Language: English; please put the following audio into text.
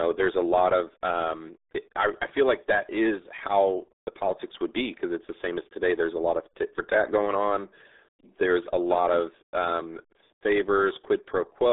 know, there's a lot of um it- I I feel like that is how the politics would be because it's the same as today. There's a lot of tit for tat going on. There's a lot of um favors, quid pro